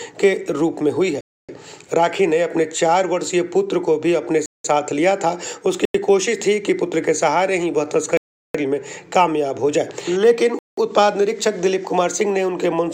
के रूप में हुई है राखी ने अपने चार वर्षीय पुत्र को भी अपने साथ लिया था उसकी कोशिश थी कि पुत्र के सहारे ही वह तस्करी में कामयाब हो जाए लेकिन उत्पाद निरीक्षक दिलीप कुमार सिंह ने उनके